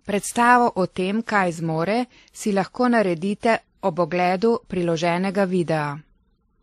Predstavo o tem, kaj zmore, si lahko naredite ob ogledu priloženega videa.